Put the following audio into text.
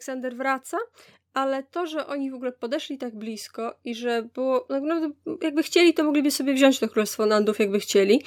Aleksander wraca, ale to, że oni w ogóle podeszli tak blisko i że było, no, jakby chcieli, to mogliby sobie wziąć to Królestwo Nandów, jakby chcieli